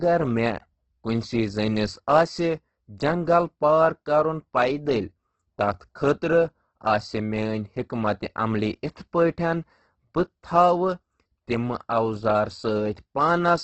چُھو پانہٕ پیدل جنٛگل تَران پیٚوان۔ تُہۍ کِتھ کٔنۍ چھِو تیار کران؟ تصور کٔرِو، اگر مےٚ کُنی زٲنۍ جنٛگل ترٛاوُن پیٚیہِ۔ بہٕ نِنہٕ تِم ہتھیار